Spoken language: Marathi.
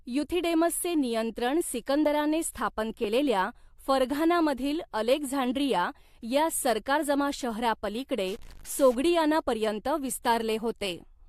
युथिडेमसचे नियंत्रण सिकंदराने स्थापन केलेल्या फरघानामधील अलेक्झांड्रिया या सरकारजमा शहरापलीकडे सोग्डियानापर्यंत विस्तारले होते.